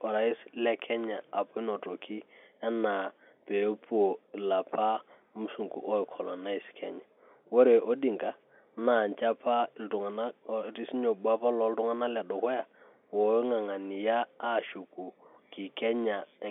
orais lekenya apa oinotoki enaa peepuo ilapa musungu ooicolonize kenya, ore Odinga naa nche apa iltung`anak etii apa sininye obo apa looltung`ana lekeduya woo ng`ang`ania aashuku kikenya